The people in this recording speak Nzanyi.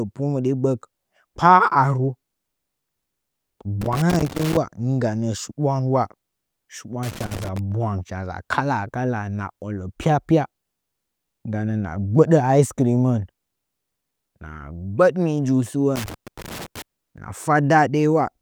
pu mbiɗi gbək har haaru bwangə ngəkin nɨngganə shiɓwan wa shiɓwan hɨcha nza bwanhɨcha nza kala kala bərina ola pya pya ganə hɨna gbədə ju sɨ won hɨna fa daɗei ua